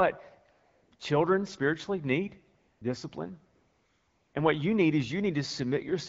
what children spiritually need? Discipline. And what you need is you need to submit yourself